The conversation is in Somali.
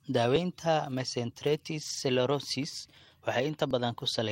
Daawaynta mesenteritis sclerosis waxay inta badan ku